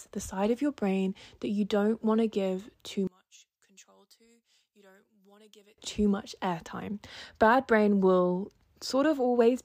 the side of your brain that you don't want to give too much control to. You don't want to give it too much airtime. Bad brain will sort of always